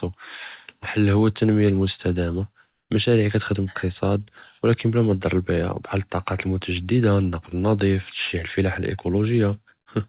אלחַל הו אלתַנמיה אלמֻסתדָמה, מַשַארִיע כיתחדמ אלאקּתסאד ו ولكין בלא מא דַר אלבִּיאה, בחאל אלטַּاقات אלמתג'דֵדה, אלנֻקל אלנָצִיף, תַשְגִ'ע אלפלחה אִלקוֹלוֹגִיָה,